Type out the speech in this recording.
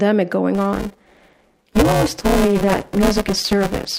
going on. You always told me that music is service,